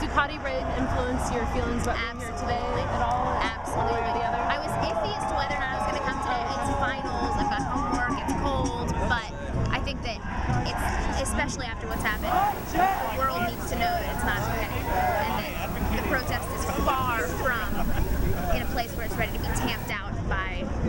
Zuccotti Raid influence your feelings about being here today at all? especially after what's happened, the world needs to know that it's not okay. And that the protest is far from in a place where it's ready to be tamped out by